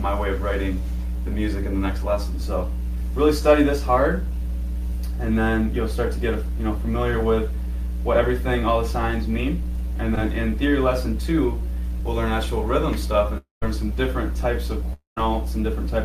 my way of writing the music in the next lesson. So really study this hard, and then you'll start to get you know familiar with what everything, all the signs mean. And then in theory lesson two, we'll learn actual rhythm stuff and learn some different types of notes and different types